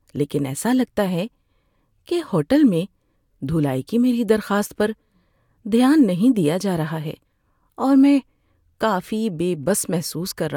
لیکن ایسا لگتا ہے کہ ہوٹل میں دھلائی کی میری درخواست پر دھیان نہیں دیا جا رہا ہے اور میں کافی بے بس محسوس کر